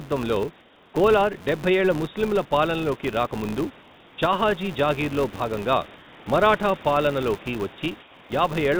శతాబ్దంలో కోలార్ డెభ్బై ఏళ్ల ముస్లింల పాలనలోకి రాక ముందు షాహాజీ జాగీర్లో భాగంగా మరాఠా పాలనలోకి వచ్చి యాభై